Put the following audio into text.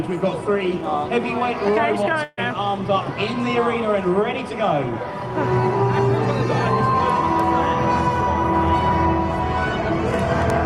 We've got three heavyweight okay, robots being now. armed up in the arena and ready to go.